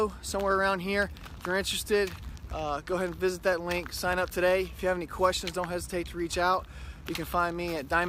somewhere around here. If you're interested, uh, go ahead and visit that link, sign up today. If you have any questions, don't hesitate to reach out. You can find me at Diamond